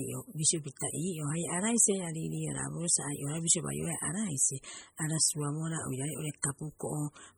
ai'o bisio pita ii'oo haia araisi haia a riirii- haraboroo sa ai'ohraau bisio bai oea araisi a rasuabohara oiraae oo'ore kapuko'o